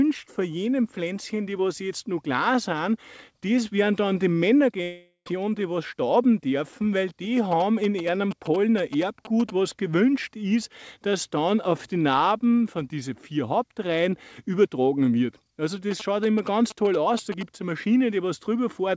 für jenen Pflänzchen, die was jetzt nur klar sind, das wären dann die Männergeneration, die was starben dürfen, weil die haben in ihrem Pollner Erbgut, was gewünscht ist, dass dann auf die Narben von diese vier Hauptreihen übertragen wird. Also das schaut immer ganz toll aus. Da gibt es eine Maschine, die was drüber fährt